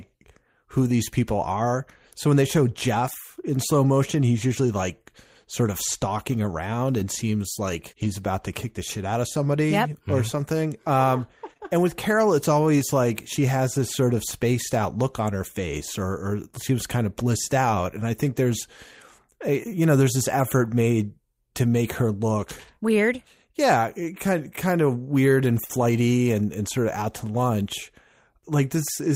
who these people are. So when they show Jeff in slow motion, he's usually like sort of stalking around and seems like he's about to kick the shit out of somebody yep. or mm-hmm. something. Um, and with Carole, it's always like she has this sort of spaced out look on her face, or, or seems kind of blissed out. And I think there's, a, you know, there's this effort made to make her look weird. Yeah, kind kind of weird and flighty, and and sort of out to lunch like this it